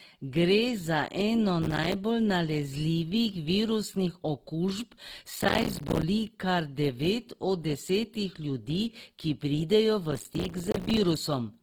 Gre za eno najbolj nalezljivih virusnih okužb, saj zboli kar devet od desetih ljudi, ki pridejo v stik z virusom.